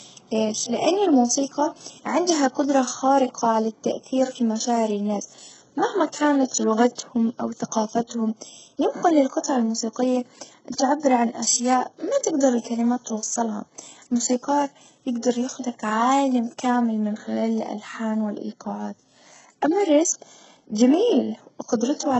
ليش? لان الموسيقى عندها قدرة خارقة للتأثير في مشاعر الناس مهما كانت لغتهم او ثقافتهم يمكن للقطع الموسيقية ان تعبر عن اشياء ما تجدر الكلمات توصلها. موسيقار يجدر يخلق عالم كامل من خلال الالحان والايقاعاتأما الرسم جميل وقدرته